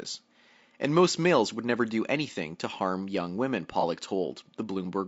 and most males would never do anything to harm young women, Pollack told the Bloomberg